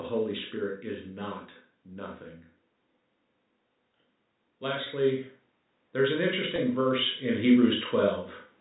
Holy Spirit is not nothing. Lastly, there's an interesting verse in Hebrews 12,